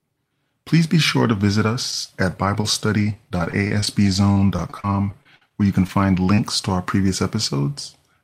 Please be sure to visit us at biblestudy.asbzone.com, where you can find links to our previous episodes